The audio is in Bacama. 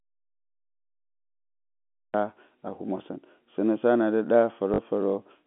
a humwa sǝn. Sɨnǝ sa na dɨ fǝrǝ-fǝrǝ